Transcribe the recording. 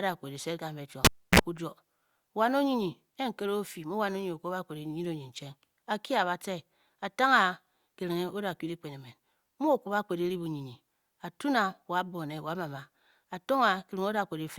da kped e sed kambe chiom kwu joo. wan onyinyi e nkere o- fyi mu wan onyinyi o kwu ba kped e nyiding onyicheng a kye batce, a tanghe a kirenghe o da kyu dyikpen emen, mu o-ku o-ba kpe e ri bunyinyi a tuun a wa bone wa mama a-tonge a eringe o da fe